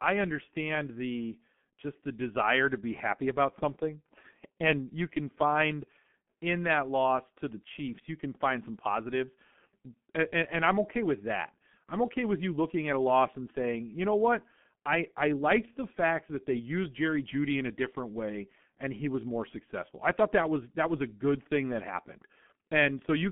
I understand the just the desire to be happy about something, and you can find in that loss to the Chiefs, you can find some positives, and, and I'm okay with that. I'm okay with you looking at a loss and saying, you know what? I, I liked the fact that they used Jerry Jeudy in a different way and he was more successful. I thought that was that was a good thing that happened. And so you